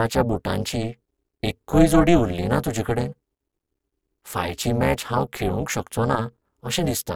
बुटांची एक्कूय जोडी उरलीना तुजेकडेन? फायची मॅच हांव खेळूंक शकचोंना अशें दिसता.